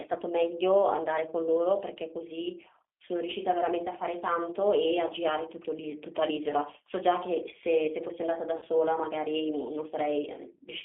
stato meglio andare con loro perché così sono riuscita veramente a fare tanto e a girare tutto l'i- tutta l'isola. So già che se, se fossi andata da sola magari non sarei eh, riuscita